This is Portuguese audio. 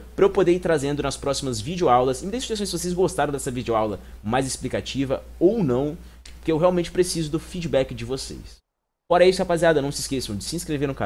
para eu poder ir trazendo nas próximas videoaulas. Me deem sugestões se vocês gostaram dessa videoaula mais explicativa ou não, porque eu realmente preciso do feedback de vocês. Fora isso, rapaziada, não se esqueçam de se inscrever no